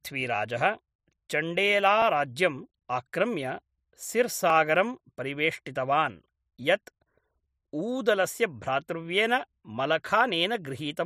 पृथ्वीराजः चण्डेलाराज्यम् आक्रम्य सिर्सागरं परिवेष्टितवान्, यत् ऊदलस्य भ्रातृव्येन मलखानेन गृहीतम्